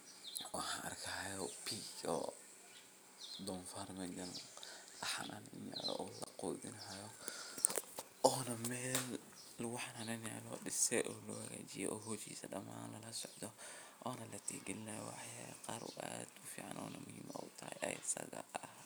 Waxan arkihayo( pig) donfar mejan lagujinahayo one Mel laguhananeyo lodise o lohagajiye o hoshisa daman lalasocdo one ladihgilinahayo waxyalaha qar o add ufcn oy na muhiim utahay eysatha ahan